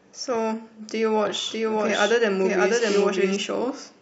so do you watch okay other than movies do you watch any shows